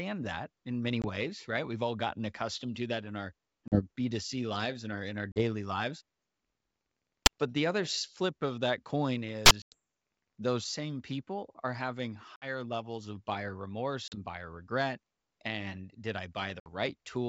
that in many ways, right? We've all gotten accustomed to that in our in B2C lives and our in our daily lives. But the other flip of that coin is those same people are having higher levels of buyer remorse and buyer regret. And did I buy the right